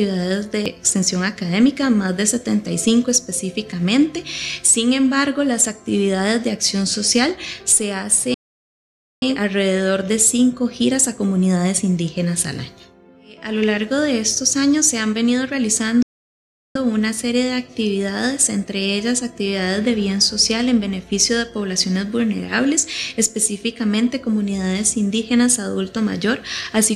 actividades de extensión académica, más de 75 específicamente. Sin embargo, las actividades de acción social se hacen alrededor de 5 giras a comunidades indígenas al año. A lo largo de estos años se han venido realizando una serie de actividades, entre ellas actividades de bien social en beneficio de poblaciones vulnerables, específicamente comunidades indígenas adulto mayor, así